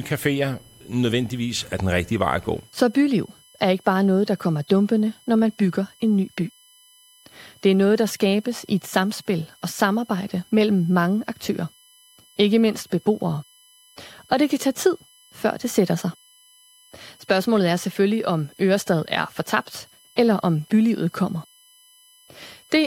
caféer nødvendigvis er den rigtige vej at gå. Så byliv er ikke bare noget, der kommer dumpende, når man bygger en ny by. Det er noget, der skabes i et samspil og samarbejde mellem mange aktører. Ikke mindst beboere. Og det kan tage tid, før det sætter sig. Spørgsmålet er selvfølgelig, om Ørestad er fortabt, eller om bylivet kommer. Det